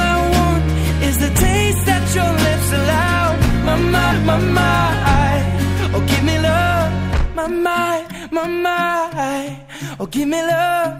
I want is the taste that your lips allow My, my, my, my Oh, give me love My, my, my, my Oh, give me love